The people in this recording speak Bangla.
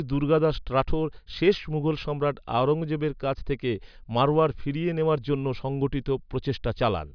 দুর্গাদাস রাঠোর শেষ মুঘল সম্রাট আওরঙ্গজেবের কাছ থেকে মারওয়ার ফিরিয়ে নেওয়ার জন্য সংগঠিত প্রচেষ্টা চালান।